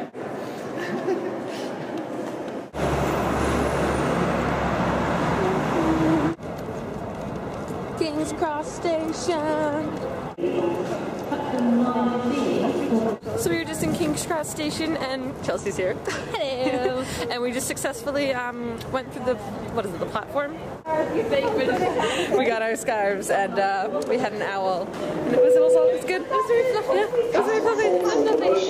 King's Cross Station. So we were just in King's Cross Station and Chelsea's here. Hello. and we just successfully um, went through the, what is it, the platform? we got our scarves and uh, we had an owl. And it was, it was, good. It was very fluffy. Yeah, it was very